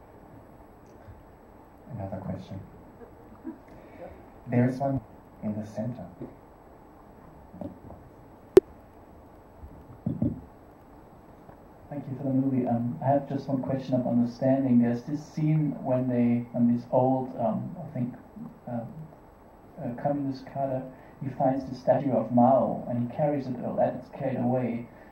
Another question. There's one in the center. I have just one question of understanding. There's this scene when they, on this old, um, I think, um, communist cutter, he finds the statue of Mao and he carries it or lets it carried away.